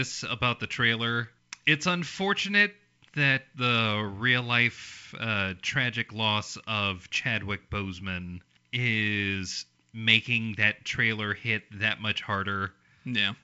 this about the trailer. It's unfortunate that the real life uh, tragic loss of Chadwick Boseman is making that trailer hit that much harder. Yeah.